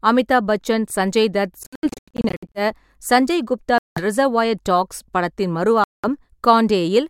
அமிதாப் பச்சன், சஞ்சய் தத், சுனில் ஷெட்டி நடித்த சஞ்சய் குப்தாவின் 'Reservoir Dogs' படத்தின் மறு ஆக்கம் 'கான்டே'-இல்